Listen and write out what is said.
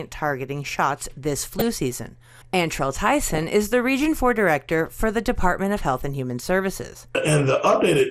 targeting shots this flu season. Antrell Tyson is the Region 4 Director for the Department of Health and Human Services. And the updated